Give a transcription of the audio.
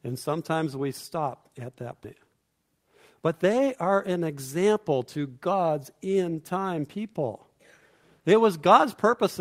And sometimes we stop at that point. But they are an example to God's end time people. It was God's purposes